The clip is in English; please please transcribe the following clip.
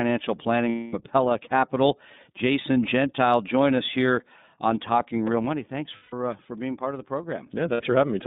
Financial Planning Apella Capital, Jason Gentile, join us here on Talking Real Money. Thanks for uh, for being part of the program. Yeah, thanks for having me,